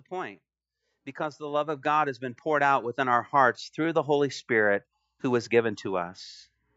disappoint because the love of God has been poured out within our hearts through the Holy Spirit who was given to us.